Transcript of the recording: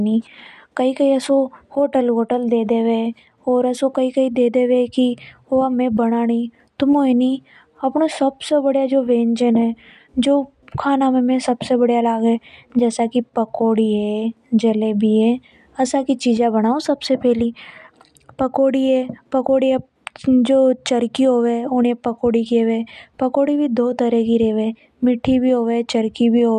कई कई होटल वगैरह दे दी तो मु वहां पे हैं नि जो अपनो सबसे बढ़िया व्यंजन है उन्हें खाना के रूप में बना उ। जसा की पकौड़ी है जलेबी है इन्ही ही बना उ सबसे पहली। पकौड़ी भी दो तरह की होवे चरखी और मीठी पकौड़ी। तो सबसे ज्यादा मे तो चरखी पकौड़ी अच्छी